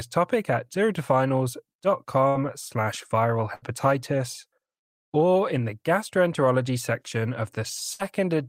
topic at zerotofinals.com slash viral hepatitis or in the gastroenterology section of the second